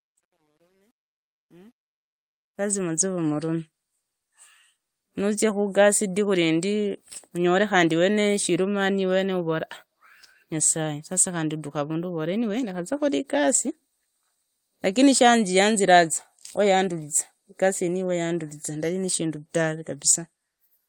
za vumorome, lazima vamarome, nuzia khugasi rindikhu rindii unyole khandi iweneo shirumane khandi uvola nyasaye sasa udhakha avundu uroree, nikhole igasi lakni shanjiyanziraza wayanduriza, igasi yeniyi wayanduriza, ndari ndari nishindu tawe kabisa